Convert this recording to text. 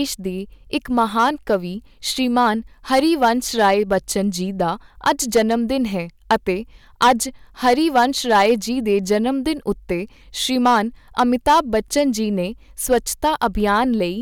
ਦੇ ਇੱਕ ਮਹਾਨ ਕਵੀ ਸ਼੍ਰੀਮਾਨ ਹਰਿ ਵੰਸ਼ ਰਾਏ ਬੱਚਨ ਜੀ ਦਾ ਅੱਜ ਜਨਮ ਦਿਨ ਹੈ ਅਤੇ ਅੱਜ ਹਰਿ ਵੰਸ਼ ਰਾਏ ਜੀ ਦੇ ਜਨਮ ਦਿਨ ਉੱਤੇ ਸ਼੍ਰੀਮਾਨ ਅਮਿਤਾਭ ਬੱਚਨ ਜੀ ਨੇ ਸਵੱਛਤਾ ਅਭਿਆਨ ਲਈ